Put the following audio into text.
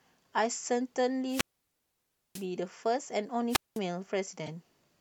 I certainly be the first and only female president